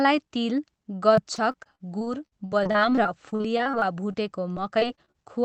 तिल, गच्छक, गुर, बदाम र फुलिया वा भुटेको मकै